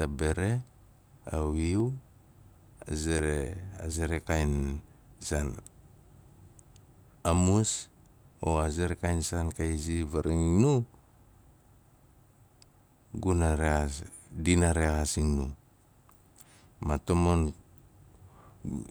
a bare, a wiu, a ze re. aze re kaain saan a mus o a ze re kaain saan ka izi varing nu, guna rexaas, dina rexaazing nu. Ma tamon n-